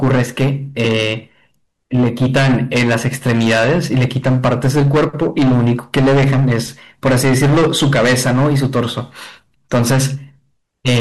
ocurre es que eh, le quitan eh, las extremidades y le quitan partes del cuerpo y lo único que le dejan es, por así decirlo, su cabeza, ¿no? Y su torso. Entonces,